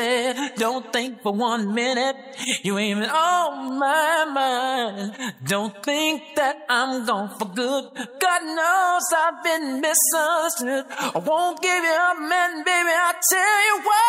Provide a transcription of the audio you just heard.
Don't think for one minute you ain't even on my mind. Don't think that I'm gone for good. God knows I've been misunderstood. I won't give you up, man, baby. I tell you